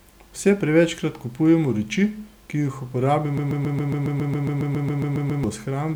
Vse prevečkrat kupujemo reči, ki jih uporabimo v shrambah